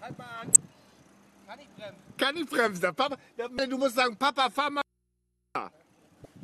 Halt mal an. Kann ich bremsen? Kann ich bremsen. Papa, Merle, du musst sagen, Papa, fahr mal schneller.